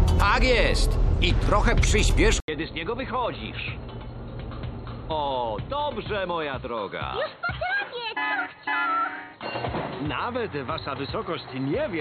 Tak jest i trochę przyśpiesz, kiedy z niego wychodzisz. O, dobrze, moja droga. Już potrafię, ciach, ciach. Nawet wasza wysokość nie wie,